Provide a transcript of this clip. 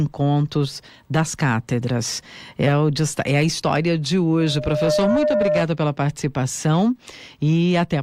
encontros das cátedras. É, o, é a história de hoje, professor. Muito obrigada pela participação e até a